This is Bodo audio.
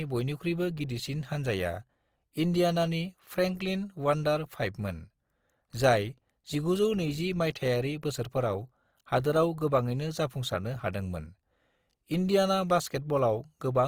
बयनिख्रयबो गिदिरसिन हानजाया इन्डियानानि फ्रेंकलिन वन्डार फाइभमोन, जाय 1920 मायथायारि बोसोरफोराव हादोराव गोबाङैनो जाफुंसारनो हादोंमोन, इन्डियाना बास्केटबलाव गोबां